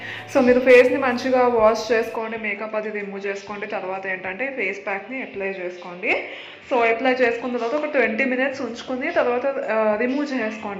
so మీరు ఫేస్ని మంచిగా వాష్ చేసుకోండి మేకప్ అది రిమూవ్ చేసుకోండి తర్వాత ఏంటంటే ఫేస్ ప్యాక్ని అప్లై చేసుకోండి సో వైప్లా చేసుకున్న తర్వాత ఒక ట్వంటీ మినిట్స్ ఉంచుకుని తర్వాత రిమూవ్ చేసుకోండి